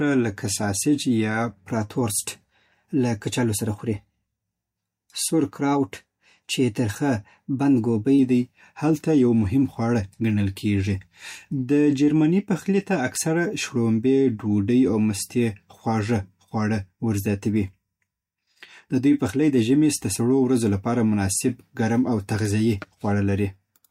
لکه ساسج یا براتورسټ، له کچالو سره خوري. سورکراوټ، چې ترخه بندګوبي ده، هلته یو مهم خواړه ګڼل کېږي. د جرمني پخلي ته اکثرآ شړومبې، ډوډۍ او مستې خواږه خواړه ورزیاتوي. د دوی پخلی د ژمي د سړو ورځو لپاره مناسب، ګرم او تغذیه‌يي خواړه لري.